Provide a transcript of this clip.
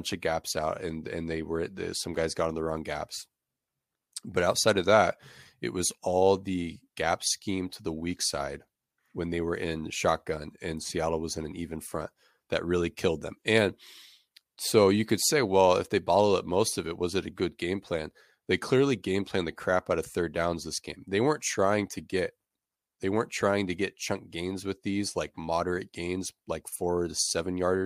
of gaps out and and they were the, some guys got on the wrong gaps. But outside of that, it was all the gap scheme to the weak side when they were in shotgun and Seattle was in an even front that really killed them. And so you could say, well, if they bottled up most of it, was it a good game plan? They clearly game plan the crap out of third downs this game. They weren't trying to get they weren't trying to get chunk gains with these like moderate gains like 4 to 7 yarders